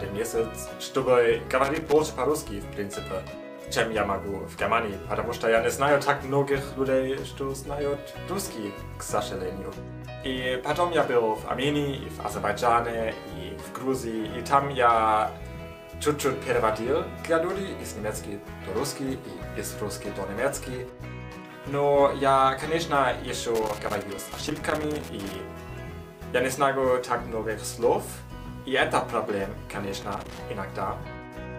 ale miesiąc, żeby gawali bolże paruski w principe. Czem ja magu w Germanii, paramoszcza ja nie znają tak mnogich ludzi, że znają ruski k zaszeleniu. I patom ja był w Armenii, i w Azerbejdżanie, i w Gruzji, i tam ja Чуть-чуть переводил i людей из немецкий до русский и из русский до немецкий. Но я, конечно, еще говорил с ошибками, и я не знаю так много слов, и это проблем, конечно, иногда.